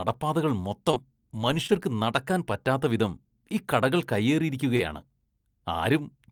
നടപ്പാതകള്‍ മൊത്തം മനുഷ്യര്‍ക്ക് നടക്കാന്‍ പറ്റാത്ത വിധം ഈ കടകള്‍ കൈയ്യേറിയിരിക്കുകയാണ്, ആരും